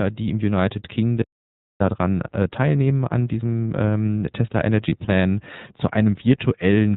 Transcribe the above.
die im United Kingdom daran äh, teilnehmen, an diesem ähm, Tesla Energy Plan, zu einem virtuellen